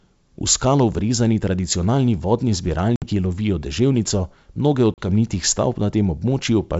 V skalo vrezani tradicionalni vodni zbiralniki lovijo deževnico, mnoge od kamnitih stavb na tem območju pa